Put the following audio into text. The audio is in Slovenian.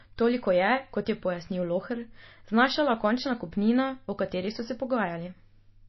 Toliko je, kot je pojasnil Lohr, znašala končna kupnina, o kateri so se pogajali.